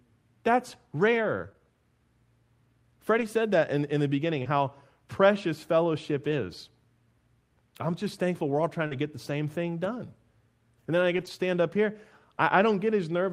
That's rare. Freddie said that in, in the beginning, how precious fellowship is. I'm just thankful we're all trying to get the same thing done. And then I get to stand up here. I, I don't get as nervous